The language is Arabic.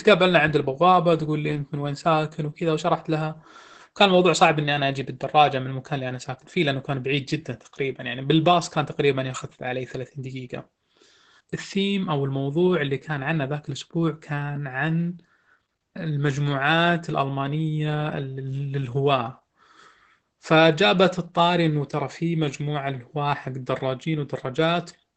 وتقابلنا عند البوابة تقول لي أنت من وين ساكن وكذا وشرحت لها كان الموضوع صعب اني انا اجيب الدراجه من المكان اللي انا ساكن فيه لانه كان بعيد جدا تقريبا يعني بالباص كان تقريبا ياخذ علي 30 دقيقه الثيم او الموضوع اللي كان عنا ذاك الاسبوع كان عن المجموعات الألمانية للهواة فجابت الطاري انه ترى في مجموعة الهواة حق الدراجين ودراجات